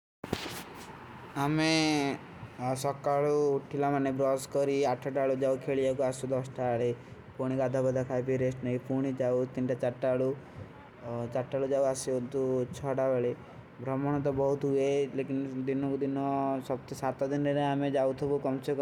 ଆମେ ସକ୍କାଲୋ ଉଠିଲା ମାନେ ବ୍ରାଵସ କରୀ, ଆଠା ଟାଲୋ ଜାଓ ଖେଲୀ, ଏକ ଆଶ୍ଯୋ ଦସ୍ଥାଲେ, ପୁନୀ ଗାଧା ବଦା ଖାଯପୀ। ରେସ୍ଟ ନହୀଂ, ପୁନୀ ଜାଓ, ଥିନ୍ଟା ଚାଟ୍ଟାଲୋ, ଚାଟ୍ଟାଲୋ ଜାଓ ଆଶ୍ଯୋ ଉଦ୍ଦୂ ଛଡା ଵଲେ, ବ୍ରହମନୋ ତୋ ବହୁତ ହୁଏ, ଲେକିନ ଉଦ୍ଦୂ ଦିନ୍ନା ସବସ୍ତେ ସାଥା ଦିନ। ଲେନେ ଆମେ ଜାଓ ଥୋଗୋ କମଚ୍ଚେ